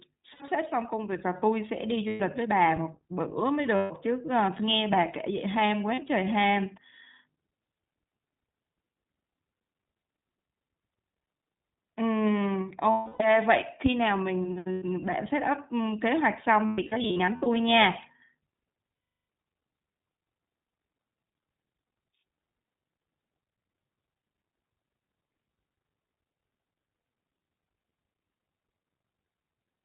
sắp xếp xong công việc là tôi sẽ đi lịch với bà một bữa mới được chứ ờ, nghe bà kể vậy ham quá trời ham Ừm, ok vậy khi nào mình bạn set up ừm, kế hoạch xong thì có gì nhắn tôi nha